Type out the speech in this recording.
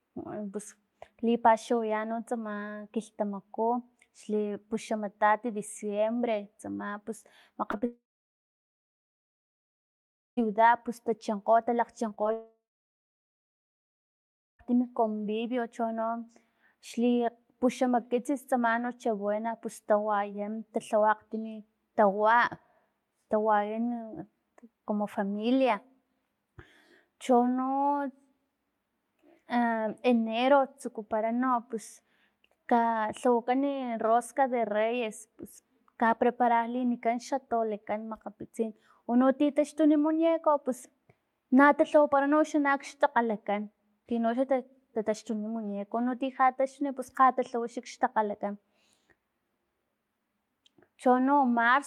puslipaxawaya no tsama kilhtamaku xli puxamatat diciembre tsama pus makgapitsin ciudad tachenkgo talakgchinkgo akgtimi convivio chono xli puxamkitsis tsama nochebuena, pus tawayan talhawa agtimi tawa- tawayana como familia chono enero tsukupara no pus ka lhawakan rosca de reyes, pus kaprepararlinikan xatolekan makgapitsin uno tin taxtuni xmuñeco pusna talhawapara no xtakgalakan chino xa tataxtuni muñeco uno ti lha taxtuni pus lha talhawa xtakgalakan, chono marzo